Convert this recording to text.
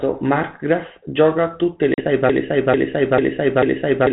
Markgraf gioca tutte le sei